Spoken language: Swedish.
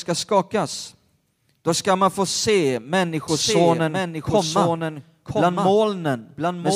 ska skakas. Då ska man få se Människosonen komma bland molnen med